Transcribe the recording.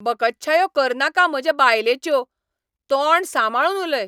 बकच्छायो करनाका म्हजे बायलेच्यो! तोंड सांबाळून उलय!